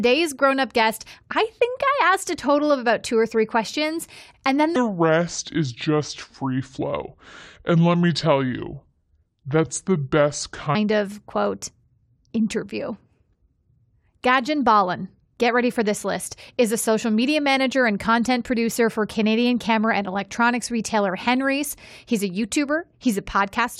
today's grown up guest, I think I asked a total of about two or three questions, and then the rest is just free flow. And let me tell you, that's the best kind of quote interview. Gajan Balan get ready for this list, is a social media manager and content producer for Canadian camera and electronics retailer Henry's. He's a YouTuber, he's a podcaster,